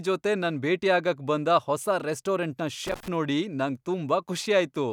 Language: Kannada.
ಜೊತೆ ನನ್ ಭೇಟಿಯಾಗಾಕ್ ಬಂದ ಹೊಸ ರೆಸ್ಟೋರೆಂಟ್ನ ಶೆಫ್ ನೋಡಿ ನಂಗ್ ತುಂಬಾ ಖುಷಿ ಆಯ್ತು.